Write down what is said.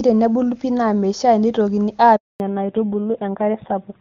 tenebulu pii naa meishaa neitokini aapik Nena aitubulu enkare sapuk.